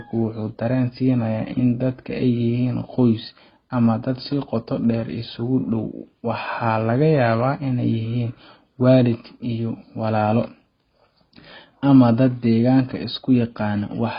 wuxu daran sinayah in dadka ayihin qos ama dad si qotodar isku dow wax laga yaba inay yihin walid iyo walalo, ama da daganka isku yaqano